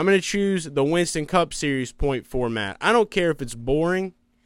going to choose the Winston Cup Series point format. I don't care if it's boring.